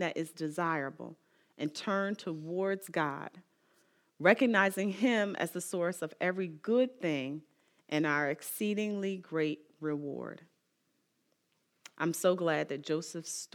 that is desirable and turn towards God, recognizing Him as the source of every good thing and our exceedingly great reward. I'm so glad that Joseph's